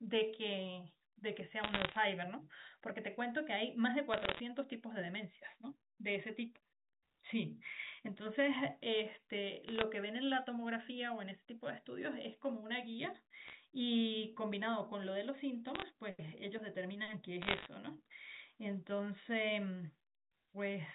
de que, de que sea un Alzheimer, ¿no? Porque te cuento que hay más de 400 tipos de demencias, ¿no? De ese tipo. Sí. Entonces, este, lo que ven en la tomografía o en ese tipo de estudios es como una guía y combinado con lo de los síntomas, pues ellos determinan qué es eso, ¿no? Entonces, mm, pues